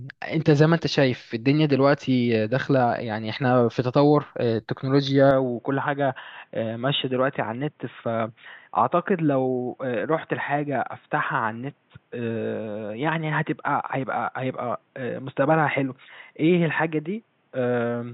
انت زي ما انت شايف الدنيا دلوقتي داخله يعني احنا في تطور آه، التكنولوجيا وكل حاجه آه، ماشيه دلوقتي على النت اعتقد لو آه، رحت الحاجه افتحها على النت آه، يعني هتبقى هيبقى هيبقى آه، مستقبلها حلو ايه الحاجه دي آم،